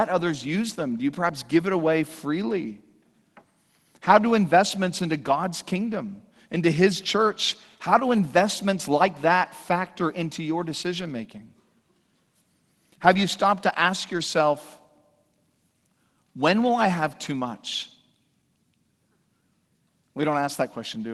others use them? Do you perhaps give it away freely? How do investments into God's kingdom? into his church. How do investments like that factor into your decision making? Have you stopped to ask yourself, when will I have too much? We don't ask that question, do